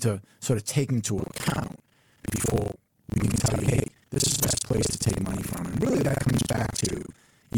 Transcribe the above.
to sort of take into account before we can tell you, hey, this is best place to take money from. And really, that comes back to